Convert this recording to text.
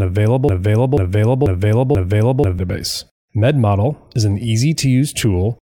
database. MedModel is an easy to use tool